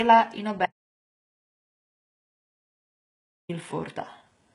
in obenem Milforda.